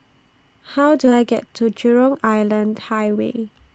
How Do I get to Jurong Island Highway